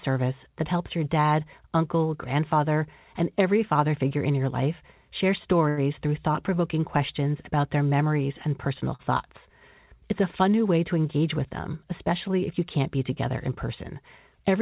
service that helps your dad, uncle, grandfather, and every father figure in your life share stories through thought provoking questions about their memories and personal thoughts. It's a fun new way to engage with them, especially if you can't be together in person. Every